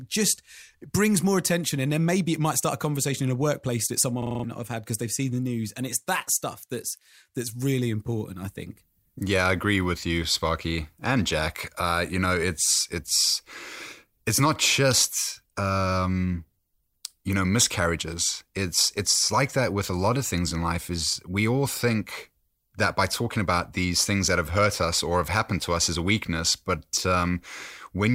it just it brings more attention, and then maybe it might start a conversation in a workplace that someone not have had because they've seen the news, and it's that stuff that's that's really important, I think. Yeah, I agree with you, Sparky and Jack. Uh, you know, it's it's it's not just um, you know miscarriages. It's it's like that with a lot of things in life. Is we all think that by talking about these things that have hurt us or have happened to us is a weakness. But um, when